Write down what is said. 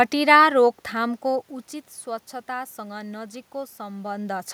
खटिरा रोकथामको उचित स्वच्छतासँग नजिकको सम्बन्ध